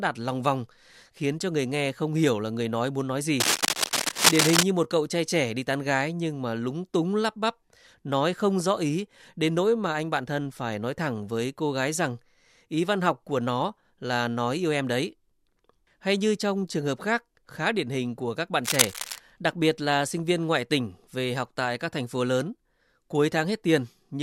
đạt lòng vòng, khiến cho người nghe không hiểu là người nói muốn nói gì. Điển hình như một cậu trai trẻ đi tán gái nhưng mà lúng túng lắp bắp, nói không rõ ý, đến nỗi mà anh bạn thân phải nói thẳng với cô gái rằng ý văn học của nó là nói yêu em đấy. Hay như trong trường hợp khác, khá điển hình của các bạn trẻ, đặc biệt là sinh viên ngoại tỉnh về học tại các thành phố lớn, Cuối tháng hết tiền,